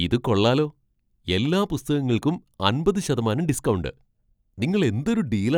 ഇത് കൊള്ളാലോ! എല്ലാ പുസ്തകങ്ങൾക്കും അമ്പത് ശതമാനം ഡിസ്ക്കൗണ്ട്. നിങ്ങൾ എന്തൊരു ഡീൽ